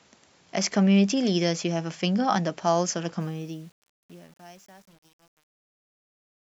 as community leaders you have a finger on the pulse of the community you advise us and give us ideas